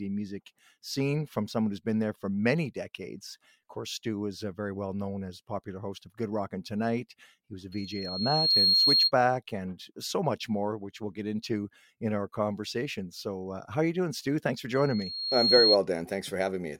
music scene from someone who's been there for many decades. Of course, Stu is uh, very well known as popular host of Good Rockin' Tonight. He was a VJ on that and Switchback and so much more, which we'll get into in our conversation. So, uh, how are you doing, Stu? Thanks for joining me. I'm very well, Dan. Thanks for having me. It's